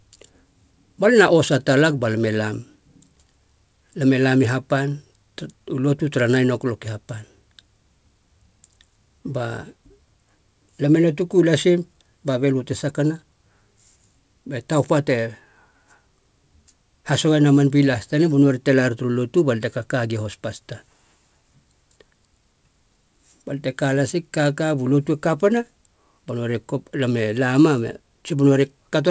Balia ena osa talag balam, lam e lam i hapan, u lotu tara nain oklok i hapan, ba lam ena tuku lasim ba belo te sakana be taufa te hasogena a man bilas tanen ba nori te lar turu lotu balia te kaka gi i haus pasta. Balia te ka lasig ka kag bu lotu te kapana, ba nori e kator